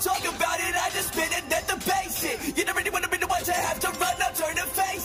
talk about it, I just spit it at the basic. You never really wanna